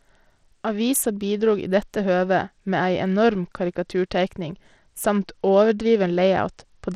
Avisa bidrog i dette høvet med ei enorm karikaturteikning, samt overdriven layout, på